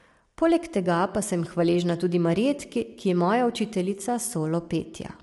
Poleg tega pa sem hvaležna tudi Marjetki, ki je moja učiteljica solo petja.